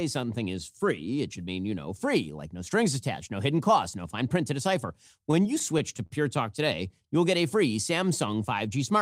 something is free, it should mean, you know, free, like no strings attached, no hidden costs, no fine print to decipher. When you switch to Pure Talk today, you'll get a free Samsung 5G